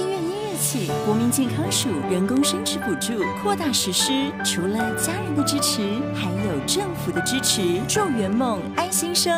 月一日起，国民健康署人工生殖补助扩大实施。除了家人的支持，还有政府的支持，助圆梦，安心生。